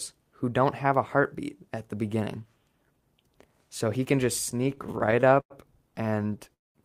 who don't have a heartbeat at the beginning. So he can just sneak right up and